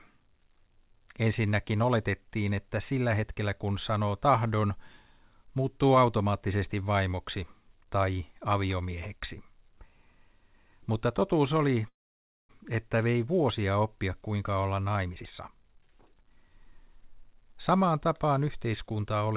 Ensinnäkin oletettiin, että sillä hetkellä kun sanoo tahdon, muuttuu automaattisesti vaimoksi tai aviomieheksi. Mutta totuus oli, että vei vuosia oppia kuinka olla naimisissa. Samaan tapaan yhteiskunta